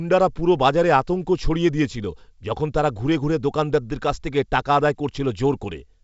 গুণ্ডারা পুরো বাজারে আতঙ্ক ছড়িয়ে দিয়েছিল যখন তারা ঘুরে ঘুরে দোকানদারদের কাছ থেকে টাকা আদায় করছিল জোর করে!